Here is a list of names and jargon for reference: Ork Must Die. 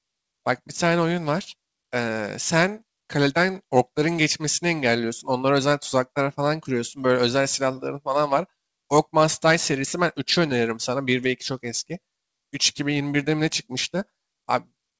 Bak bir tane oyun var. Ee, sen kaleden orkların geçmesini engelliyorsun. Onlara özel tuzaklar falan kuruyorsun. Böyle özel silahların falan var. Ork Must Die serisi ben 3'ü öneririm sana. Bir ve 2 çok eski. 3 2021'de mi ne çıkmıştı? Abi,